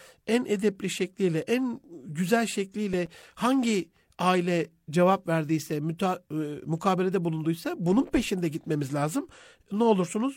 en edepli şekliyle, en güzel şekliyle hangi aile cevap verdiyse, müta, e, mukabelede bulunduysa bunun peşinde gitmemiz lazım. Ne olursunuz